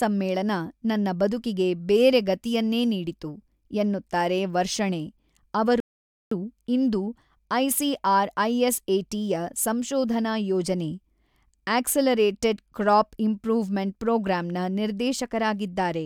ಸಮ್ಮೇಳನ ನನ್ನ ಬದುಕಿಗೆ ಬೇರೆ ಗತಿಯನ್ನೇ ನೀಡಿತು, ಎನ್ನುತ್ತಾರೆ ವರ್ಷಣೇ, ಅವರು ಇಂದು ಐಸಿಆರ್‌ಐಎಸ್‌ಎಟಿ ಯ ಸಂಶೋಧನಾ ಯೋಜನೆ - ಆ್ಯಕ್ಸಲರೇಟೆಡ್‌ ಕ್ರಾಪ್‌ ಇಂಪ್ರೂವ್‌ಮೆಂಟ್‌ ಪ್ರೊಗ್ರಾಂ ನ ನಿರ್ದೇಶಕರಾಗಿದ್ದಾರೆ.